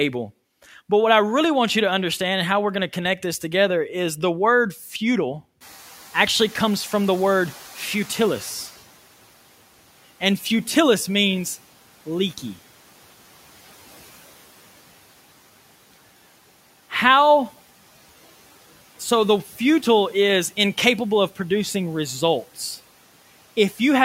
able. But what I really want you to understand and how we're going to connect this together is the word futile actually comes from the word futilis. And futilis means leaky. How, so the futile is incapable of producing results. If you have